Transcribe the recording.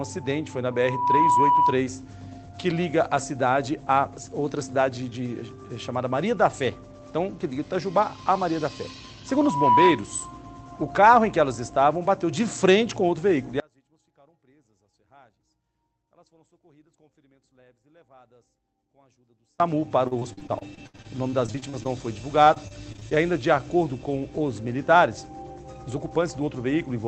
acidente, foi na BR-383, que liga a cidade a outra cidade de, eh, chamada Maria da Fé. Então, que liga Itajubá a Maria da Fé. Segundo os bombeiros, o carro em que elas estavam bateu de frente com outro veículo e as vítimas ficaram presas às ferragens. Elas foram socorridas com ferimentos leves e levadas com a ajuda do SAMU para o hospital. O nome das vítimas não foi divulgado e ainda de acordo com os militares, os ocupantes do outro veículo